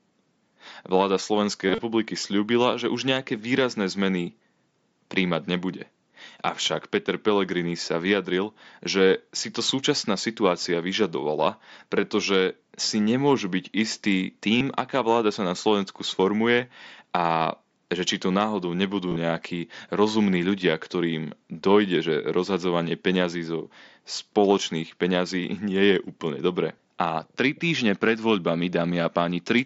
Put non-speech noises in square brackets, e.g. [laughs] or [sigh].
Vláda Slovenskej republiky slúbila, že už nejaké výrazné zmeny príjmať nebude. Avšak Peter Pellegrini sa vyjadril, že si to súčasná situácia vyžadovala, pretože si nemôže byť istý tým, aká vláda sa na Slovensku sformuje a že či to náhodou nebudú nejakí rozumní ľudia, ktorým dojde, že rozhadzovanie peňazí zo spoločných peňazí [laughs] nie je úplne dobré. A tri týždne pred voľbami, dámy a páni, tri